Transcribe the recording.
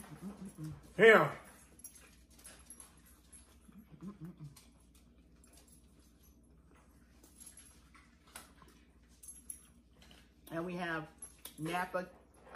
mm, mm. Here. mm, mm-hmm. mm, mm. And we have Napa,